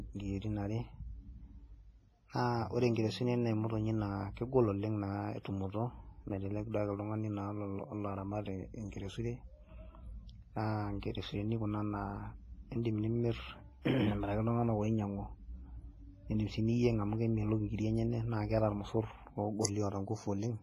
nkiyoitin are naa ore enkeresure naa emotonyik naa kegol oleng' naa tumoto melelek akeduo oltung'ani olo aramat enkeresure naa nekeresureni kuna naa indim nimirr amiraki iltung'anak oinyiang'u niidim sii niyieng' amu kemelok nkiri enye naa keeta irmosorr loogoli oota nguvu oleng'